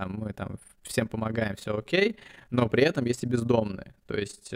мы там всем помогаем, все окей, но при этом есть и бездомные, то есть